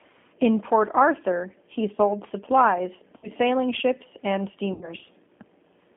In Port Arthur, he sold supplies sailing ships and steamers.